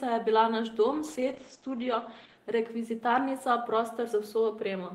je bila naš dom, set, studio, rekvizitarnica, prostor za vso opremo.